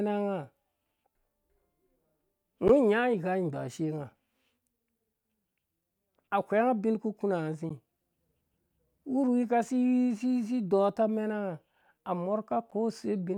amenga nga inyaa ighagbashe nga a whengo ubin ku kuna nga zi wuri wii kasi dorh amena nga a morhka kose ubin